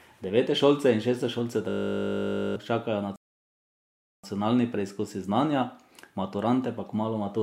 Devetošolce in šestošolce čakajo nacionalni preizkusi znanja, maturante pa kmalu matura.